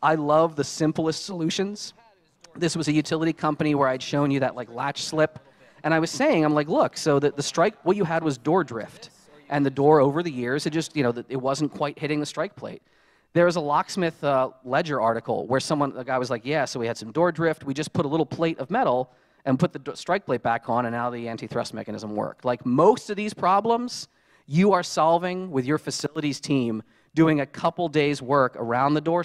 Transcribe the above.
I love the simplest solutions. This was a utility company where I'd shown you that like latch slip. And I was saying, I'm like, look, so the, the strike, what you had was door drift. And the door over the years, it just, you know, it wasn't quite hitting the strike plate. There was a locksmith uh, ledger article where someone, the guy was like, yeah, so we had some door drift. We just put a little plate of metal and put the strike plate back on, and now the anti-thrust mechanism worked. Like most of these problems, you are solving with your facilities team doing a couple days work around the door